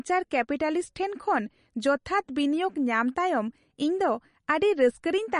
capitalist ᱴᱷᱮᱱ ᱠᱷᱚᱱ ᱡᱚᱛᱷᱟᱛ ᱵᱤᱱᱤᱭᱳᱜ ᱧᱟᱢ ᱛᱟᱭᱚᱢ ᱤᱧ ᱫᱚ ᱟᱹᱰᱤ ᱨᱟᱹᱥᱠᱟᱹᱨᱤᱧ